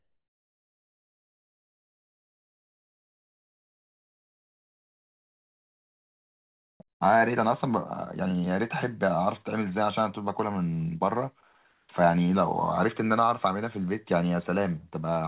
آه يا ريت انا اصلا ب... يعني يا ريت احب اعرف تعمل ازاي عشان أنا طول باكلها من بره فيعني لو عرفت ان انا اعرف اعملها في البيت يعني يا سلام تبقى